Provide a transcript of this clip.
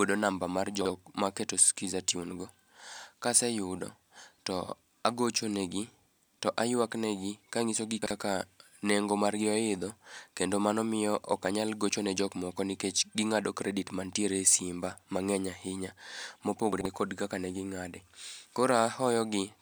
godo namba mar jok maketo sikiza tune go. Ka aseyudo to agocho negi ro ayuak negi kanysogi kaka nengo margi oidho kendo mano miyo ok anyal gocho ne jok moko nikech gi ng'ado credit mantiere e simba mang'eny ahinya mopogore kod kaka ne ging'ade. Koro ahoyo gi